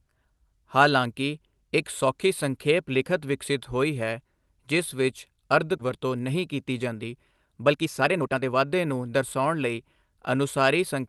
ਹਾਲਾਂਕਿ, ਇੱਕ ਸੌਖੀ ਸੰਖੇਪ ਲਿਖਤ ਵਿਕਸਿਤ ਹੋਈ ਹੈ ਜਿਸ ਵਿੱਚ ਅਰਧ ਵਰਤੋਂ ਨਹੀਂ ਕੀਤੀ ਜਾਂਦੀ, ਬਲਕਿ ਸਾਰੇ ਨੋਟਾਂ ਦੇ ਵਾਧੇ ਨੂੰ ਦਰਸਾਉਣ ਲਈ ਅਨੁਸਾਰੀ ਸੰਖਿਆ